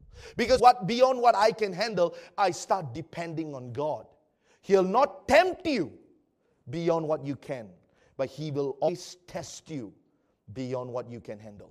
Because what beyond what I can handle, I start depending on God. He'll not tempt you beyond what you can, but he will always test you beyond what you can handle.